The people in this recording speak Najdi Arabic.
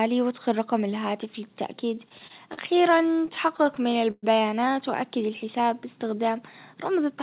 وادخل رقم الهاتف للتأكيد اخيرا تحقق من البيانات واكد الحساب باستخدام رمز